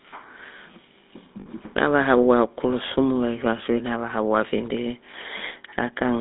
avahawaa kulusumu vai sijui avhawaa fi ndishi akanndo